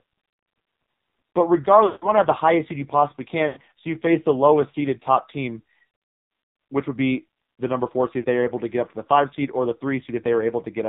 But regardless, want to have the highest seed you possibly can. So you face the lowest seeded top team, which would be the number four seed they are able to get up to the five seed or the three seed if they were able to get